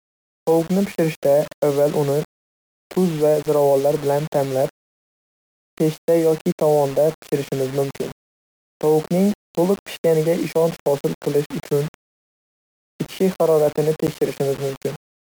Tovuqni pishirishda avval uni tuz va ziravorlar bilan ta'mlab, pechda yoki tovonda pishirishimiz mumkin. Tovuqning to‘liq pishganiga ishonch hosil qilish uchun ichki haroratini tekshirishimiz mumkin.